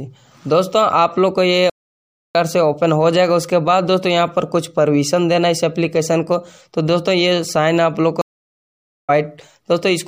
दोस्तों आप लोग को ये प्रकार से ओपन हो जाएगा उसके बाद दोस्तों यहाँ पर कुछ परमिशन देना है इस एप्लीकेशन को तो दोस्तों ये साइन आप लोग को वाइट दोस्तों इसको